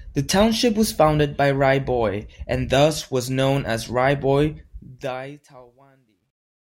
The township was founded by Rai Bhoi and thus was known as Rai-Bhoi-Di-Talwandi.